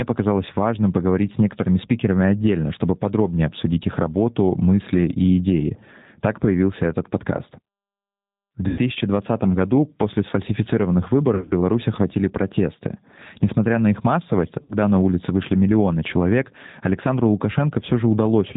показалось важным поговорить с некоторыми спикерами отдельно, чтобы подробнее обсудить их работу, мысли и идеи. Так появился этот подкаст. В 2020 году после сфальсифицированных выборов в Беларуси охватили протесты – Несмотря на их массовость, а тогда на улице вышли миллионы человек, Александру Лукашенко все же удалось